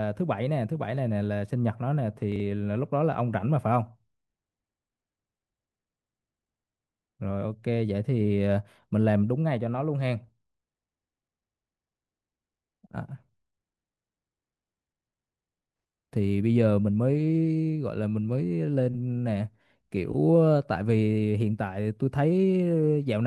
thứ bảy nè, thứ bảy này nè là sinh nhật nó nè, thì là lúc đó là ông rảnh mà phải không? Rồi ok, vậy thì ờ, mình làm đúng ngày cho nó luôn hen. À, thì bây giờ mình mới gọi là mình mới lên nè kiểu ờ, tại vì hiện tại tôi thấy dạo